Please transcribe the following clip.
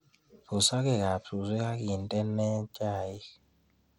But sakeek ab suusweek akindene chayiik